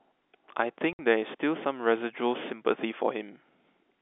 I think there is still some residual sympathy for him